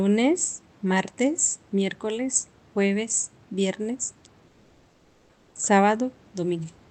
lunes, martes, miércoles, jueves, viernes, sábado, domingo